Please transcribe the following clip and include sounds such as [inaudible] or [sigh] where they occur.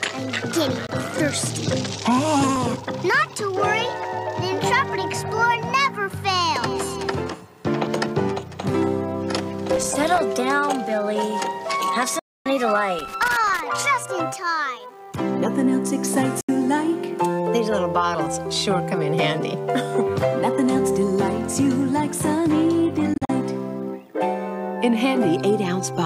and getting thirsty. Not to worry, the intrepid explorer never fails. Settle down, Billy. Have some sunny delight. Ah, just in time. Nothing else excites you like. These little bottles sure come in handy. [laughs] Nothing else delights you like sunny delight. In handy eight ounce